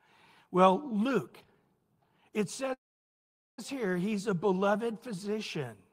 Well, Luke, it says here he's a beloved physician.